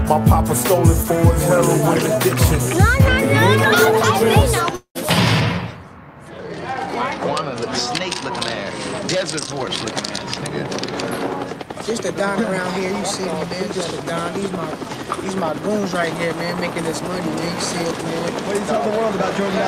My papa stole it for his heroin addiction. No, no, no, no, touch me no Iguana, snake looking ass. Desert horse looking ass, nigga. Just a don around here, you see me, man. Just a don. These my these my goons right here, man, making this money, man. You see it, man. What do you tell the world about Jordan Downs